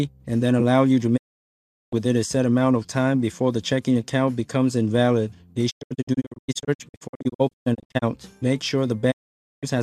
and then allow you to make within a set amount of time before the checking account becomes invalid. Be sure to do your research before you open an account. Make sure the bank has